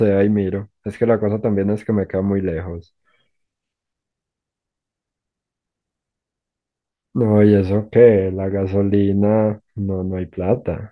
sé, ahí miro. Es que la cosa también es que me queda muy lejos. No, y eso que la gasolina, no, no hay plata.